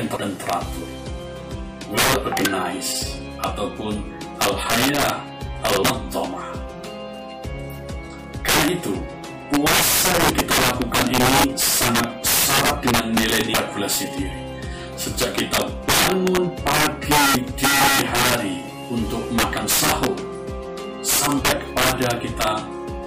dan teratur. Well organized ataupun al-haya al-munattamah. Karena itu, puasa yang kita lakukan ini sangat syarat dengan nilai-nilai regulasi diri. Sejak kita bangun pagi dini hari untuk makan sahur, sampai kepada kita